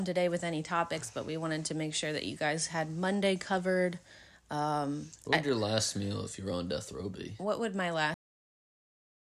today with any topics, but we wanted to make sure that you guys had Monday covered. Um, what would I, your last meal if you were on death row be? What would my last